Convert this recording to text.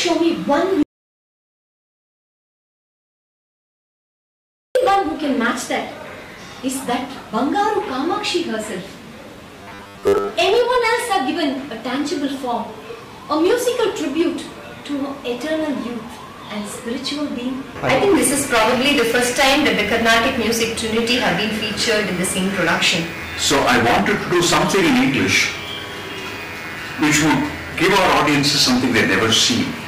show me one one who can match that is that Bangaru Kamakshi herself. Could anyone else have given a tangible form, a musical tribute to her eternal youth? and spiritual being. I think this is probably the first time that the Carnatic Music Trinity have been featured in the same production. So I wanted to do something in English which would give our audiences something they've never seen.